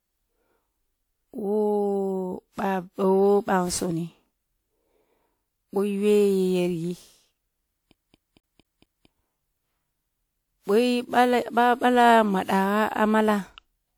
who bansoneh, boh yuwe yeryi boh ye bala bah bala mada a mala